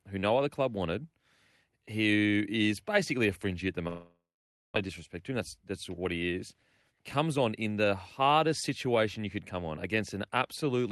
who no other club wanted, who is basically a fringy at the disrespect to him. That's that's what he is. Comes on in the hardest situation you could come on against an absolutely